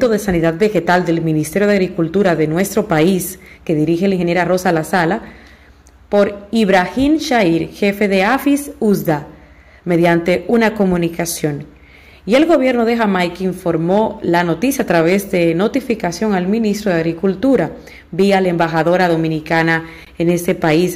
de Sanidad Vegetal del Ministerio de Agricultura de nuestro país, que dirige la ingeniera Rosa La Sala, por Ibrahim Shair, jefe de AFIS USDA mediante una comunicación. Y el gobierno de Jamaica informó la noticia a través de notificación al ministro de Agricultura, vía la embajadora dominicana en este país,